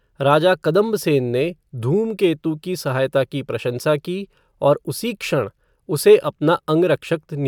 राजा कदंबसेन ने, धूमकेतु की सहायता की प्रशंसा की, और उसी क्षण, उसे अपना अंग रक्षक